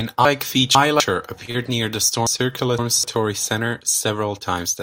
An eye-like feature appeared near the storm's circulatory center several times